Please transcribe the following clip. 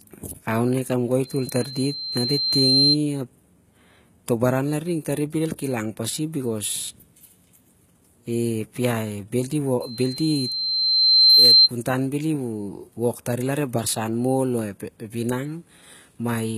nah di- ting i ap bhel inap el kilang tat-